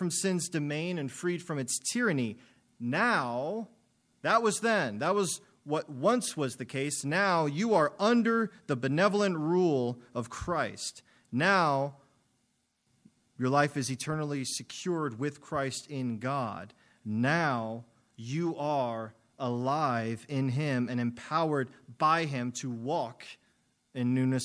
from sin's domain and freed from its tyranny. Now, that was then, that was what once was the case. Now you are under the benevolent rule of Christ. Now your life is eternally secured with Christ in God. Now you are alive in Him and empowered by Him to walk in newness